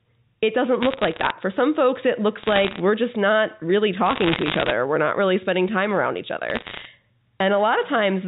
it doesn't look like that. For some folks, it looks like we're just not really talking to each other. We're not really spending time around each other. And a lot of times,